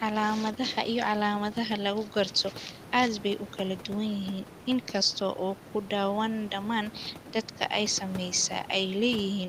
Calaamadaha iyo calaamadaha lagu garto aad bay u kala duwan yihiin, in kasta oo ku dhawaad ​​dhammaan dadka ay saamaysay ay leeyihiin